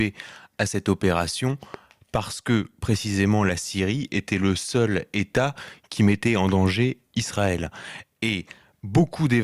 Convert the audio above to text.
à cette opération parce que précisément la Syrie était le seul État qui mettait en danger Israël. Et beaucoup